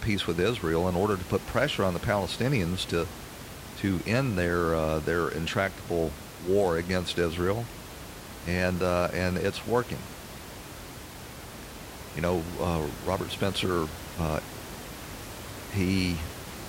peace with Israel in order to put pressure on the Palestinians to to end their uh, their intractable war against Israel and uh, and it's working. You know, uh, Robert Spencer, uh, he